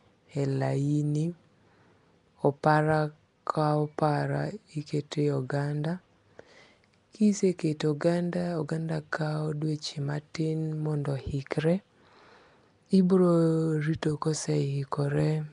e laini, opara ka opara ikete oganda. Kisekete oganda, oganda kaw dweche matin mondo ohikre. Ibiro rito kosehikore,